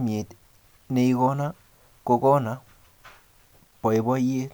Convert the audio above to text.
chamiet neigona ko kona baibaiet